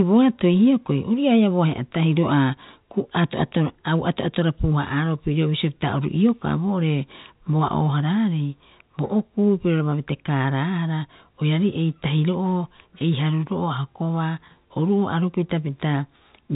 boatoi hioko'i ori'ii'aa haia bo aheha tahiro au ato'atorapuu- haa'aarooo pirio bisio pita oru iokaa boore boa'oo- haraarei, bo okuu piroraba betekaaraahara oiraarei ei tahiro'oo ei haruro'oo a hokobaa oru'oo arupita pita